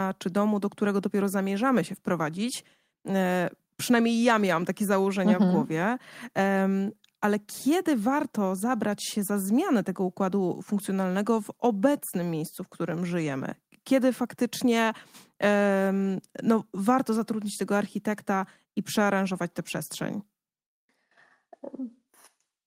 czy domu, do którego dopiero zamierzamy się wprowadzić. E, przynajmniej ja miałam takie założenia mhm. w głowie. E, ale kiedy warto zabrać się za zmianę tego układu funkcjonalnego w obecnym miejscu, w którym żyjemy? Kiedy faktycznie e, no, warto zatrudnić tego architekta i przearanżować tę przestrzeń?